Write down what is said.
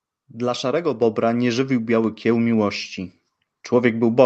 Dla Szarego Bobra nie żywił Biały kieł miłości. Człowiek był